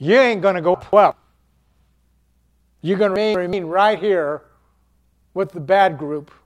you ain't going to go up. You're going to remain right here with the bad group.